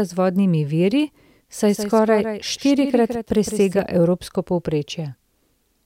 z vodnimi viri, saj skoraj štirikrat presega evropsko povprečje.